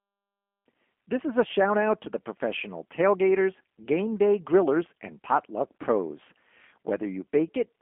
This is a shout out to the professional tailgaters, game day grillers, and potluck pros. Whether you bake it,